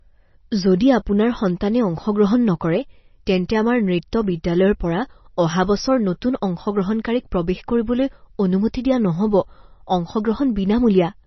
যদি আপোনাৰ সন্তানে অংশগ্ৰহণ নকৰে, তেন্তে আমাৰ নৃত্য বিদ্যালয়ৰ পৰা অহা বছৰ নতুন অংশগ্ৰহণকাৰীক প্ৰৱেশ কৰিবলৈ অনুমতি দিয়া নহ'ব। অংশগ্ৰহণ বিনামূলীয়া।